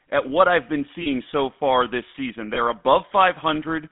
at what I've been seeing so far this season. They're above 500.